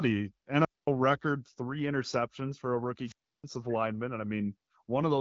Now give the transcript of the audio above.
NFL record, three interceptions for a rookie defensive lineman. And I mean, one of those